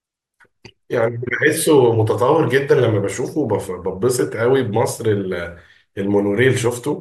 يعني بحسه متطور جدا لما بشوفه بف- ببسط قوي بمصر ال- المونوريل شفته